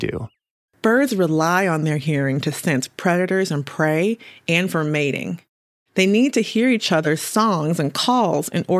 do. Birds rely on their hearing to sense predators and prey and for mating. They need to hear each other's songs and calls in order